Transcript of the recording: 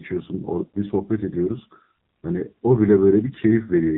içiyorsun orada bir sohbet ediyoruz. Hani o bile böyle bir keyif veriyor